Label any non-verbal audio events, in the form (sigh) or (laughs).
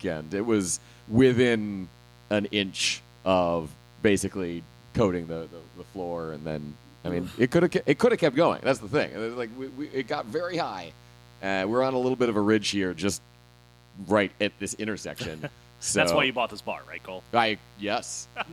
weekend it was within an inch of basically coating the, the, the floor, and then I mean it could have it could have kept going. That's the thing. Like we, we, it got very high. Uh, we're on a little bit of a ridge here, just right at this intersection. (laughs) So, That's why you bought this bar, right, Cole? I yes. (laughs)